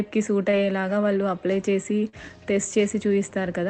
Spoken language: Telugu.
టైప్కి సూట్ అయ్యేలాగా వాళ్ళు అప్లై చేసి టెస్ట్ చేసి చూపిస్తారు కదా